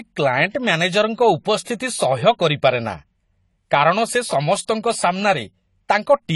client ମ୍ୟାନେଜରଙ୍କ ଉପସ୍ଥିତି ସହ୍ୟ କରିପାରେନା କାରଣ ସେ ସମସ୍ତଙ୍କ ସାମ୍ନାରେ ତାଙ୍କ